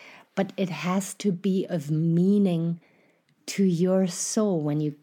but it has to be of meaning to your soul. When you